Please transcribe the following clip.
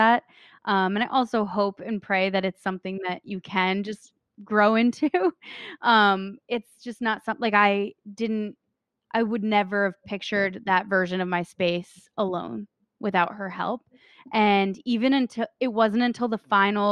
that. Um, and I also hope and pray that it's something that you can just grow into. um, it's just not something like I didn't, I would never have pictured that version of my space alone without her help. And even until it wasn't until the final,